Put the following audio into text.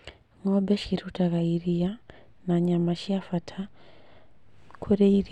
Ng'ombe cirutaga iria na nyama cia bata kũrĩ